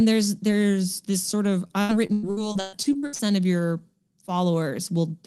and there's there's this sort of unwritten rule that 2% of your followers will